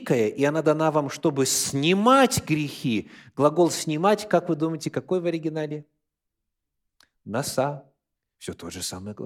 и она дана вам, чтобы снимать грехи». Глагол «снимать», как вы думаете, какой в оригинале? «Носа». Все тот же самый